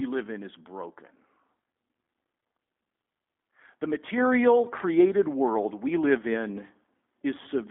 live in is broken. The material created world we live in is